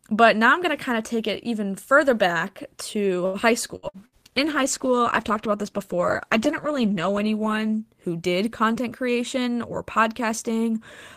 but now I'm going to kind of take it even further back to high school. In high school, I've talked about this before, I didn't really know anyone who did content creation or podcasting